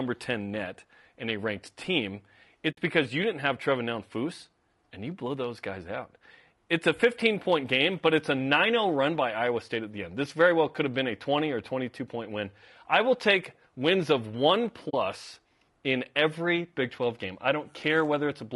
number 10 net and a ranked team, it's because you didn't have Trevor Foose and you blow those guys out. It's a 15 point game, but it's a 9 0 run by Iowa State at the end. This very well could have been a 20 or 22 point win. I will take wins of one plus in every Big 12 game. I don't care whether it's a